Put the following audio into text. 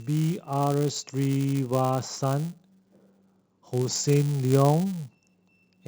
B R Sreenivasan Hossan Leong